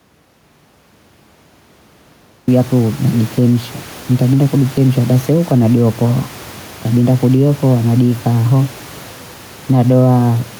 nachuja tui nadichemsha, ntabinda kudichemsha daseuka nadiopoa, nkabinda kudiopoa nadika aho, nadoha